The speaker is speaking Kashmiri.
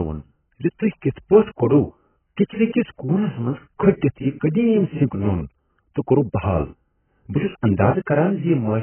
کرٕوُن ز تۄہہ کتھ پٲٹھۍ کوٚڑوٕ کچنہٕ کس کوٗنس منٛز کھٔٹتھ یہ قدیم سنٛک نوٚن تہٕ کوٚروٕ بحال۔ بہ چھُس اندازٕ کران زِ مٲہر